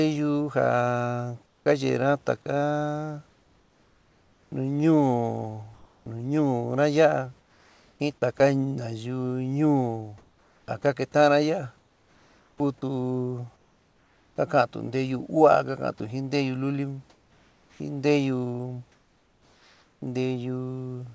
Nteyu ja kayena taka ñuú nu ñuú na yaa jin taka nayu ñuu ja ka keta'anna ya'a kutu, ka kantu nteyu u'aá ka ka'antu jin nteyu luli un xi nteyu nteyu